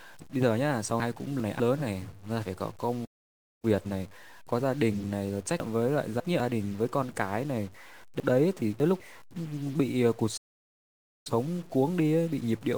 bây giờ nhá sau này ai cũng lớn này người ta phải có công việc này có gia đình này rồi trách nhiệm với lại gia đình với con cái này đến lúc đấy thì ừ, bị ờ, cuộc sống cuống đi ấy, bị nhịp điệu